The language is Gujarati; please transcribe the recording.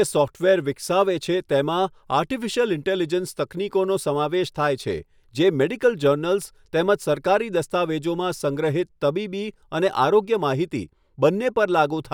સોફ્ટવેર વિકસાવે છે તેમાં આર્ટિફિશિયલ ઇન્ટેલિજન્સ તકનીકોનો સમાવેશ થાય છે જે મેડિકલ જર્નલ્સ તેમજ સરકારી દસ્તાવેજોમાં સંગ્રહિત તબીબી અને આરોગ્ય માહિતી બંને પર લાગુ